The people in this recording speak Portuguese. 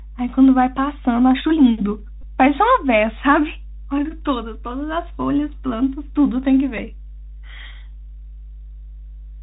Aí quando vai passando, eu acho lindo. Parece uma véia, sabe? Olho todas, todas as folhas, plantas, tudo tem que ver.